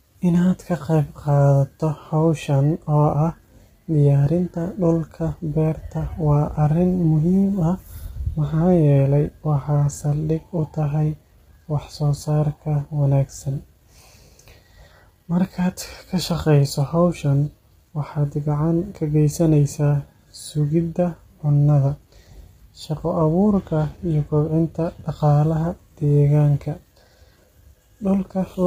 Inaad ka qayb qaadato hawshan oo ah diyaarinta dhulka beerta waa arrin muhiim ah maxaa yeelay waxay saldhig u tahay waxsoosaarka wanaagsan. Markaad ka shaqeyso hawshan, waxaad gacan ka geysaneysaa sugidda cunnada, shaqo abuurka iyo kobcinta dhaqaalaha deegaanka. Dhulka